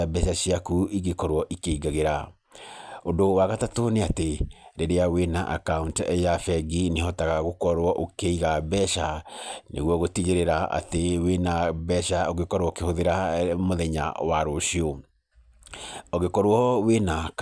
mbeca ciaku ingĩkorwo ikĩingagĩra. Ũndũ wa gatatũ nĩ atĩ, rĩrĩa wĩna akaũnti ya bengi, nĩ ũhotaga gũkorwo ũkĩiga mbeca nĩguo gũtigĩrĩra atĩ wĩna mbeca ũngĩkorwo ũkĩhũthĩra mũthenya wa rũcio. Ũngĩkorwo wĩna